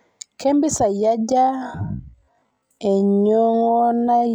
kempisai aja enyongo